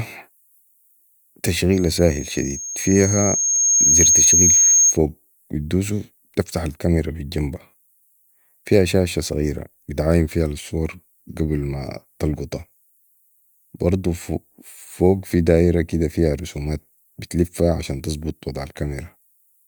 تشغيلا ساهل شديد فيها زر تشغيل فوق بدوسو بتفتح الكميرا بي الجمبه فيها شاشه صغيره بتعاين فيها للصورة قبل تلقطا برضو فوق في دائره كده فيها رسومات بتلفها عشان تظبط وضع الكمير